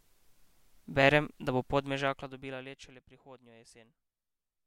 Berem, da bo Podmežakla dobila led šele prihodnjo jesen.